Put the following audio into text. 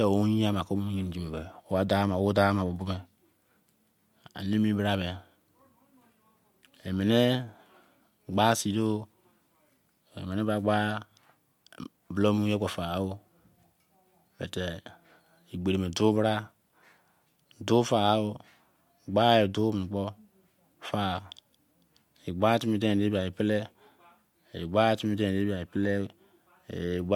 ame oyin o dqn nu beh a le le bra me mene gbese eman gba but egben do bra doh fa o gbe tim den kpo fa gbe timi dan kpo pele ani